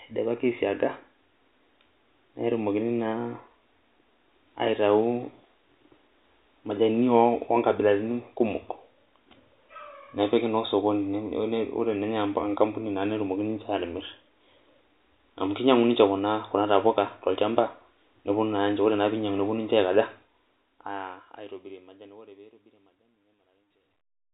ai siaga, netumokini naa aitau majanini onkabilaritin kumok. Nepiki naa osokoni ore ninye enkampuni netumoki ninche atimir amu kinyang'u ninche kuna tapuka tolchamba, ore naa pinyang'u neponu ninche aikaja, aitobirie majani. Ore pitobirie majani nemiraki nche